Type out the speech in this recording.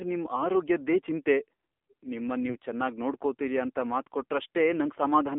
ನಿಮ್ ಆರೋಗ್ಯದ್ದೇ ಚಿಂತೆ.. ನಿಮ್ಮನ್ ನೀವು ಚೆನ್ನಾಗ್ ನೋಡ್ಕೊತೀರಿ ಅಂತ ಮಾತ್ಕೊಟ್ರಷ್ಟೇ ನಂಗ್ ಸಮಾಧಾನ